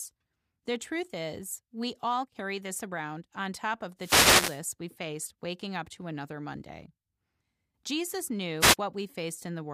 The truth is, we all carry this around on top of the to do list we faced waking up to another Monday. Jesus knew what we faced in the